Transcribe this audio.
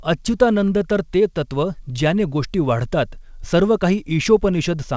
अच्युतानंद तर ते तत्व ज्याने गोष्टी वाढतात सर्वकाही ईषोपनिषद